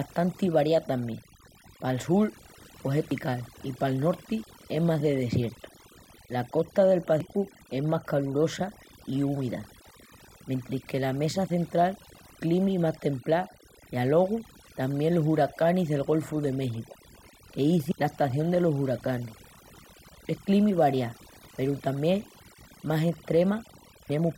bastanti variá tamién, pal sul pos es tropical i pal norti es más de desiertu. La costa del Pacíficu es más calorosa i úmida mentris que la mesa central tien una climi más templá i alogu tamién los huracanis del Golfu de Méxicu, que l'izin la estación delos huracanes. Es climi variá peru tamién más estremá que la que tenemus